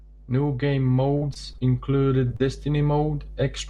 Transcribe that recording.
New game modes included Destiny Mode, Xtreme